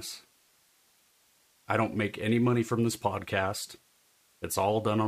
this. I don't make any money from this podcast. It's all done on